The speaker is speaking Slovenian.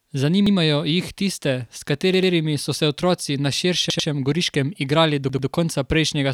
Zanimajo jih tiste, s katerimi so se otroci na širšem Goriškem igrali do konca prejšnjega